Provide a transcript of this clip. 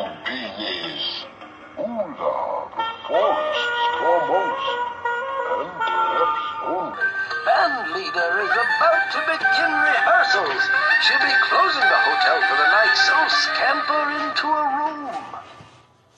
Zoombinis, Ula, the forest's foremost, and perhaps only, band leader is about to begin rehearsals. She'll be closing the hotel for the night, so scamper into a room.